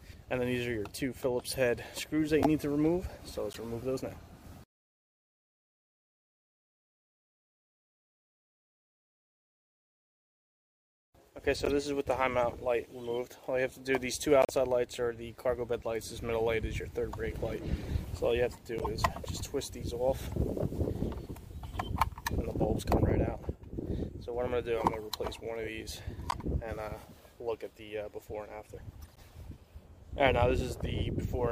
And then these are your two Phillips head screws that you need to remove. So let's remove those now. Okay, so this is with the high mount light removed. All you have to do, these two outside lights are the cargo bed lights. This middle light is your third brake light. So all you have to do is just twist these off and the bulbs come right out. So what I'm going to do, I'm going to replace one of these and uh, look at the uh, before and after. All right, now this is the before